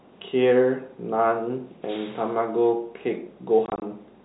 Kheer Naan and Tamago Kake Gohan